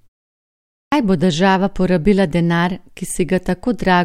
kaj bo država porabila denar, ki si ga tako drago